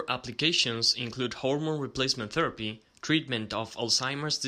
applications include hormone replacement therapy, treatment of Alzheimer's